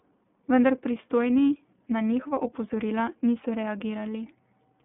Vendar pristojni na njihova opozorila niso reagirali.